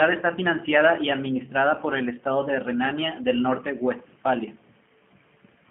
está financiada y administrada por el estado de Renania del Norte-Westfalia.